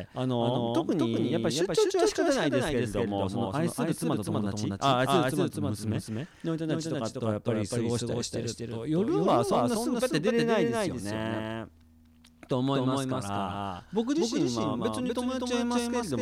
あの特にやっぱり出張中は仕方ないですけれどもその愛する妻と友達あ愛する妻と娘の人たちとかとやっぱり過ごしたりしてると夜はそんなすぐペッて出れないですよね。と思いますから僕自身は別に友達はいますけ